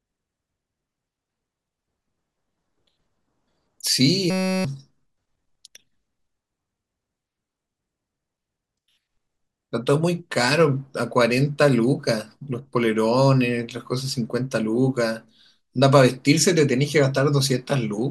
Sí, está todo muy caro, a 40 lucas, los polerones, las cosas 50 lucas. Da para vestirse te tenés que gastar 200 lucas.